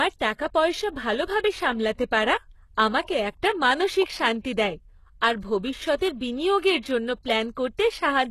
টাকাপয়সা ভালোভাবে সামলাতে পারা আমাকে একটা মানসিক শান্তি দেয় আর ভবিষ্যতের বিনিয়োগের জন্য প্ল্যান করতে সাহায্য